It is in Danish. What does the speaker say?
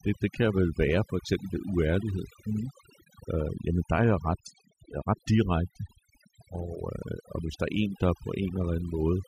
det, det kan jeg vel være, for eksempel ved uærlighed. Mm. Øh, jamen der er jeg ret, jeg er ret direkte, og, øh, og hvis der er en, der på en eller anden måde øh,